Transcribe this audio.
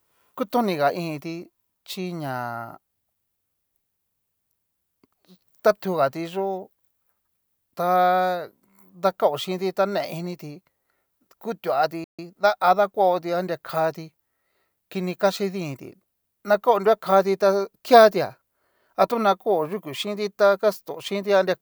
kutoniganiti chí ña, tatuga ti yó ta kao chinti ta ne initi ku vati a dakuati anria kati, kini kaxi diniti na kao nrua kati tá, keati a tona kó yuku chintita kasto kinti anria